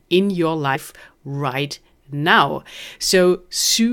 in your life right now now. So, Sue